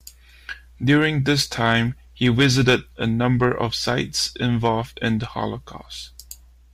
During this time, he visited a number of sites involved in the Holocaust.